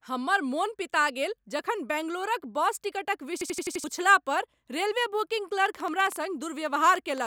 हमर मन पिता गेल जखन बैंगलोरक बस टिकटक विषयमे पुछला पर रेलवे बुकिंग क्लर्क हमरा संग दुर्व्यवहार कयलक।